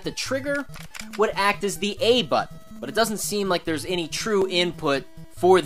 the trigger would act as the A button, but it doesn't seem like there's any true input for